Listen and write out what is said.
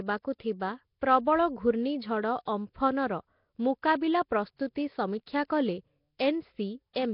ହେବାକୁ ଥିବା ପ୍ରବଳ ଘୂର୍ଣ୍ଣିଝଡ଼ ଅମ୍ଫନର ମୁକାବିଲା ପ୍ରସ୍ତୁତି ସମୀକ୍ଷା କଲେ ଏନ୍‌.ସି.ଏମ୍‌.ସି.